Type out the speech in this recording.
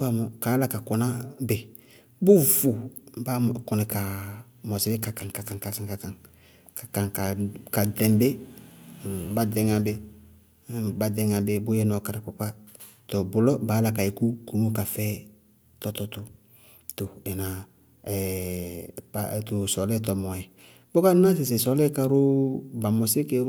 mɔɔ kaá yála ka kɔná bɩ bʋ vʋ báá mɔ kɔnɩ kaa mɔsɩ bí ka kaŋ ka kaŋ ka kaŋ ka ɖɛŋ bí, bá ɖɛñŋá bí, bá ɖɛñŋá bí bʋʋ yɛ nɔɔ karɩkpákpá. Tɔɔ bʋlɔɔ baá yála ka yúkú komóo ka fɛ tɔtɔtɔ. Too ɩnáa? sɔɔlɛɛyɩ tɔmɔɔ yɛ. Bʋká ŋñná sɩ sɔɔlɛɛyɩ ká róó ba mɔsíkɛ